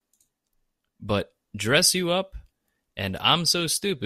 But "Dress You Up" and "I'm So Stupid"